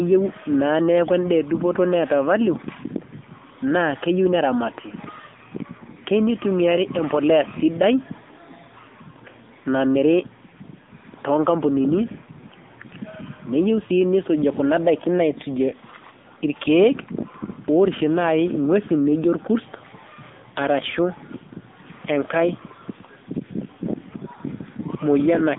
eniyieu naa neeku endaa ebioto neeta value, naa keyieu neramati. Keu nitumiari empolea sidai, namiri, neyieu si nisuji kuna daikin aisujie irkeek, orishie nai ing'uesin naijo irkus, arashu enkae moyian